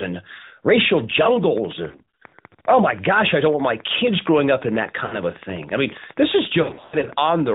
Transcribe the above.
and racial jungles, and oh my gosh, I don't want my kids growing up in that kind of a thing. I mean, this is Joe Biden on the